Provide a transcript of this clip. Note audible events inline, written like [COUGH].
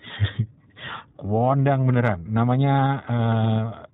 [LAUGHS] kondang beneran. Namanya uh,